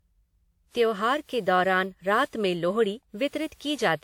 त्यौहार के दौरान रात में लोहड़ी वितरित की जाती